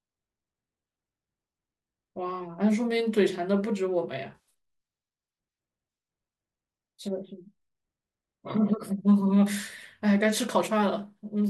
哇，那说明嘴馋的不止我们呀。是的，是的。哎，该吃烤串了，嗯，